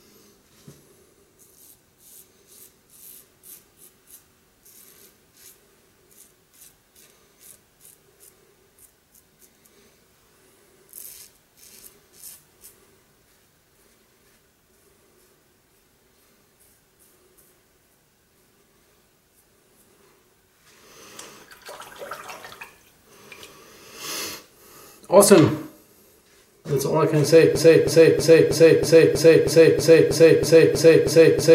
awesome. That's all I can say.